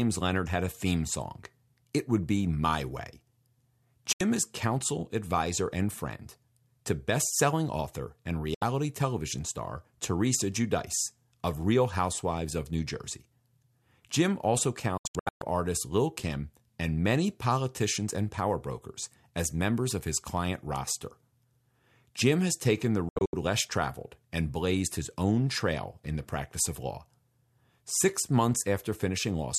Leonard had a theme song, it would be My Way. Jim is counsel, advisor, and friend to best selling author and reality television star Teresa Giudice of Real Housewives of New Jersey. Jim also counts rap artist Lil Kim and many politicians and power brokers as members of his client roster. Jim has taken the road less traveled and blazed his own trail in the practice of law. Six months after finishing law